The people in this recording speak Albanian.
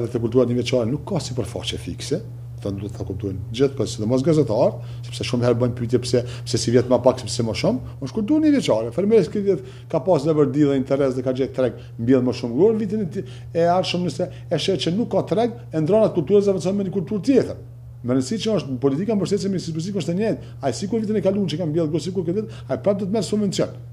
të kulturë një vjeqare nuk ka si përfaqe fikse, ta duhet ta kuptojnë. Gjithë pas, sidomos gazetar, sepse shumë herë bëjnë pyetje pse pse si vjet më pak sepse më shumë, më shkoj duni veçare. Fermeres këtë ka pas në vërdi dhe interes dhe ka gjetë treg, mbjell më shumë gur vitin e e arshëm nëse e shet që nuk ka treg, e ndronat kulturoza vetëm me një kulturë tjetër. Në nësi që është politika mbështetë se mirësit përsi kështë të njëtë, a e si vitën e kalunë që kam bjellë, a e prapë do të merë subvencion,